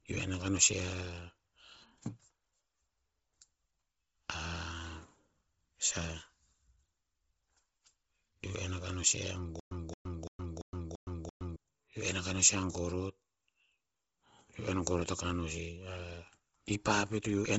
iu en aka no si a, a sah, iu en aka no si a Iu en aka no sih a gorot. Iu en gorot akah no sih a ipav pet to iu